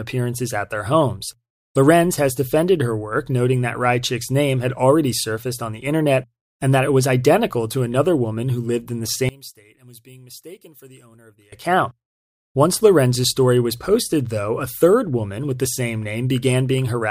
appearances at their homes. Lorenz has defended her work, noting that Raichik's name had already surfaced on the internet and that it was identical to another woman who lived in the same state and was being mistaken for the owner of the account. Once Lorenz's story was posted, though, a third woman with the same name began being harassed